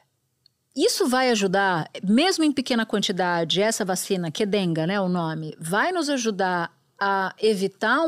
Isso vai ajudar, mesmo em pequena quantidade, essa vacina, que é denga, né, o nome, vai nos ajudar a evitar um